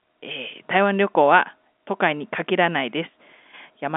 えー、台湾旅行は都会に限らないです。山